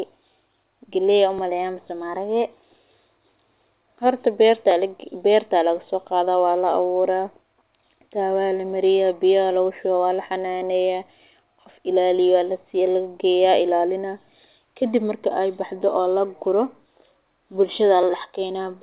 gely ah u muleeyamaysa maareega. Harta beerta laga beerta lagaga soo qaadaa waa la awooraa, taawa loo maraya biyo loogu shubaa waa la xanaanayaa, qof ilaaliyo la sii la geeyaa ilaalinaya. Ka dib marka ay baxdo oo la guro bulshada la xakaynaa